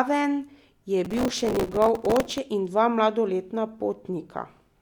je bil še njegov oče in dva mladoletna potnika.